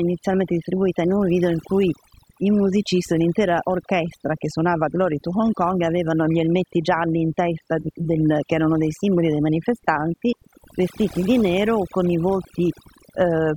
inizialmente distribuita in un video in cui i musicisti, un'intera orchestra che suonava Glory to Hong Kong, avevano gli elmetti gialli in testa di, del, che erano dei simboli dei manifestanti, vestiti di nero con i volti eh,